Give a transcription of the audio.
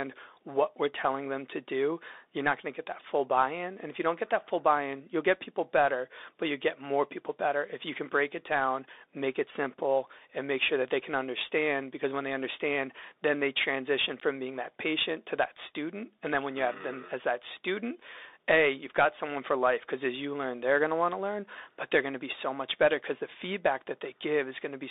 what we're telling them to do, you're not going to get that full buy in. And if you don't get that full buy in, you'll get people better, but you get more people better if you can break it down, make it simple, and make sure that they can understand. Because when they understand, then they transition from being that patient to that student. And then when you have them mm. as that student, a you've got someone for life because as you learn they're going to want to learn but they're going to be so much better because the feedback that they give is going to be